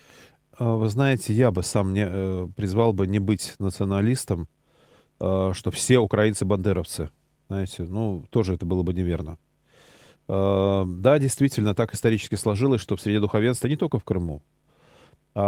А вы знаете, я бы сам не, э, призвал бы не быть националистом, а, что все украинцы бандеровцы. Знаете, ну, тоже это было бы неверно. А, да, действительно, так исторически сложилось, что в среде духовенства не только в Крыму,